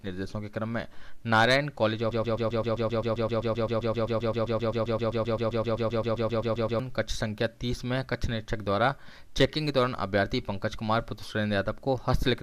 निर्देशों के क्रम में नारायण कॉलेज दौरान कक्ष संख्या तीस में कक्ष निरीक्षक द्वारा चेकिंग के दौरान अभ्यर्थी पंकज कुमार पुत्र सुरेंद्र यादव को हस्तलिखित